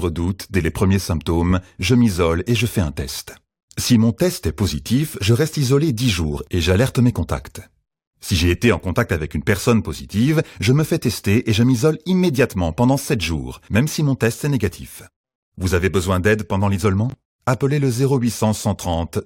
doute, dès les premiers symptômes, je m'isole et je fais un test. Si mon test est positif, je reste isolé 10 jours et j'alerte mes contacts. Si j'ai été en contact avec une personne positive, je me fais tester et je m'isole immédiatement pendant 7 jours, même si mon test est négatif. Vous avez besoin d'aide pendant l'isolement Appelez le 0800 130